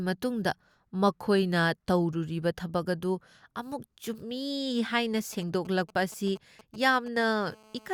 ꯃꯇꯨꯡꯗ ꯃꯈꯣꯏꯅ ꯇꯧꯔꯨꯔꯤꯕ ꯊꯕꯛ ꯑꯗꯨ ꯑꯃꯨꯛ ꯆꯨꯝꯃꯤ ꯍꯥꯏꯅ ꯁꯦꯡꯗꯣꯛꯂꯛꯄ ꯑꯁꯤ ꯌꯥꯝꯅ